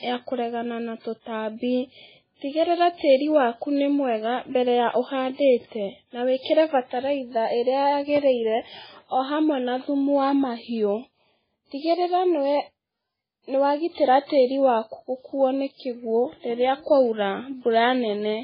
yakũregana na tũtambi, tigĩrĩra tĩri waku nĩ mwega mbere ya ũhandĩte, na wĩkĩre bataraitha ĩrĩa yagĩrĩire ohamwe na thumu wa mahiũ, tigĩrĩra nĩwe, nĩwagitĩra tĩri waku gũkuo nĩ kĩguũ rĩrĩa kwaura mbura nene.